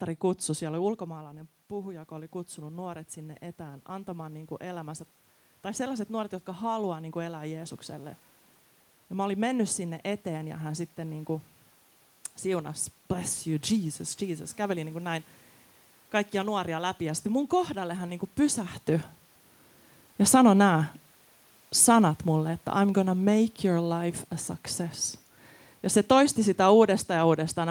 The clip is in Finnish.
alttarikutsu, siellä oli ulkomaalainen puhuja, joka oli kutsunut nuoret sinne etään antamaan niin kuin elämänsä, tai sellaiset nuoret, jotka haluaa niin kuin elää Jeesukselle. Ja mä olin mennyt sinne eteen, ja hän sitten niin kuin siunasi, bless you Jesus, Jesus, käveli niin kuin näin kaikkia nuoria läpi. Ja sitten mun kohdalle hän niin pysähtyi ja sanoi nämä sanat mulle, että I'm gonna make your life a success. Ja se toisti sitä uudestaan ja uudestaan. I'm gonna